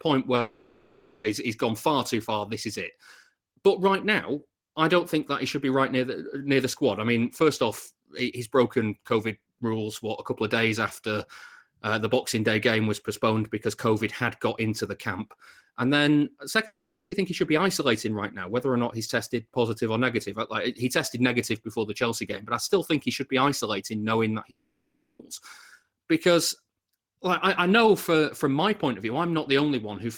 point where he's, he's gone far too far. This is it. But right now, I don't think that he should be right near the near the squad. I mean, first off, he's broken COVID rules. What a couple of days after uh, the Boxing Day game was postponed because COVID had got into the camp. And then, second think he should be isolating right now, whether or not he's tested positive or negative. Like he tested negative before the Chelsea game, but I still think he should be isolating, knowing that he's rules. Because like I, I, know for from my point of view, I'm not the only one who